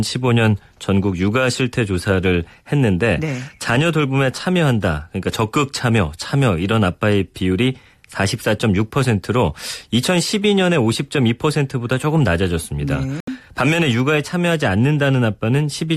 2015년 전국 육아 실태 조사를 했는데 네. 자녀 돌봄에 참여한다. 그러니까 적극 참여, 참여 이런 아빠의 비율이 44.6%로 2012년에 50.2%보다 조금 낮아졌습니다. 네. 반면에 육아에 참여하지 않는다는 아빠는